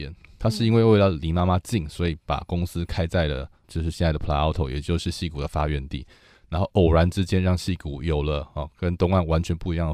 边，他是因为为了离妈妈近，所以把公司开在了就是现在的 p l a t o 也就是戏骨的发源地。然后偶然之间让戏谷有了啊，跟东岸完全不一样的